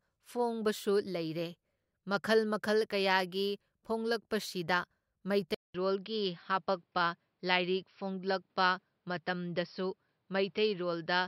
ꯐꯣꯡꯕꯁꯨ ꯂꯩꯔꯦ, ꯃꯈꯜ ꯃꯈꯜ ꯀꯌꯥꯒꯤ ꯐꯣꯡꯂꯛꯄꯁꯤꯗ ꯃꯩꯇꯩꯔꯣꯜꯒꯤ ꯍꯥꯞꯄꯛꯄ ꯂꯥꯏꯔꯤꯛ ꯐꯣꯡꯂꯛꯄ ꯃꯇꯝꯗꯁꯨ ꯃꯩꯇꯩꯔꯣꯜꯗ